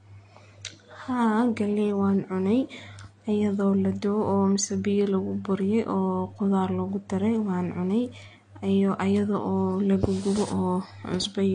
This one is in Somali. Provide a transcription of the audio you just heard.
haa galley wan cune ayado la duwe mise biyo lagu buriye o qudar lagu dare wan cune, mise ayado lagu gubay